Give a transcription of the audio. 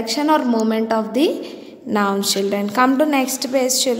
direction or movement of the noun children come to next page